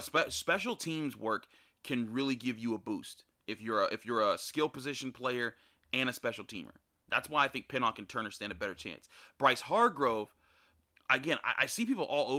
spe- special teams work can really give you a boost if you're a, if you're a skill position player and a special teamer. That's why I think Pinnock and Turner stand a better chance. Bryce Hargrove, again, I, I see people all